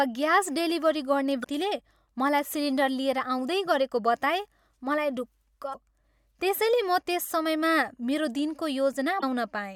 Gas delivery गर्ने व्यक्तिले मलाई सिलिन्डर लिएर आउँदै गरेको बताए मलाई ढुक्क त्यसैले म त्यस समयमा मेरो दिनको योजना बनाउन पाएँ।